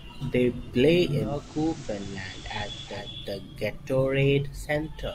They play in Turku, Finland, at the Gatorade Center.